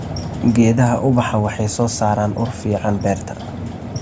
Geedaha ubaxa waxay soo saaraan ur fiican beerta.